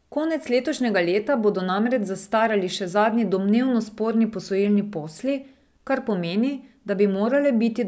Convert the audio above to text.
Konec letošnjega leta bodo namreč zastarali še zadnji domnevno sporni posojilni posli, kar pomeni, da bi morale biti